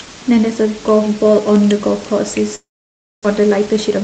then there's a golf ball on the golf course itself on the lighter shade of